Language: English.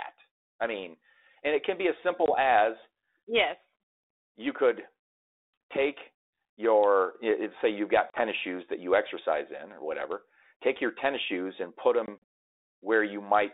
that. I mean, and it can be as simple as yes, you could take your say you've got tennis shoes that you exercise in or whatever. Take your tennis shoes and put them where you might